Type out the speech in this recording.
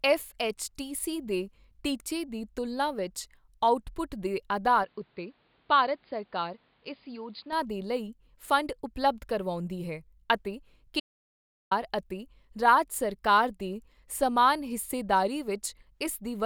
F H T C ਦੇ ਟੀਚੇ ਦੀ ਤੁਲਨਾ ਵਿੱਚ ਆਉਟਪੁੱਟ ਦੇ ਅਧਾਰ ਉੱਤੇ ਭਾਰਤ ਸਰਕਾਰ ਇਸ ਯੋਜਨਾ ਦੇ ਲਈ ਫੰਡ ਉਪਲੱਬਧ ਕਰਵਾਉਂਦੀ ਹੈ ਅਤੇ ਸਰਕਾਰ ਅਤੇ ਰਾਜ ਸਰਕਾਰ ਦੇ ਸਮਾਨ ਹਿੱਸੇਦਾਰੀ ਵਿੱਚ ਇਸ ਦੀ